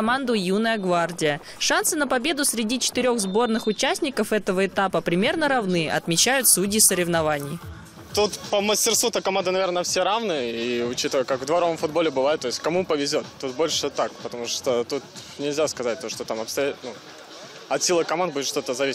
команду «Юная гвардия». Шансы на победу среди четырех сборных участников этого этапа примерно равны, отмечают судьи соревнований. Тут по мастерству-то команды, наверное, все равны. И учитывая, как в дворовом футболе бывает, то есть кому повезет. Тут больше так, потому что тут нельзя сказать, то, что там обстоятельства... Ну, от силы команд будет что-то зависеть.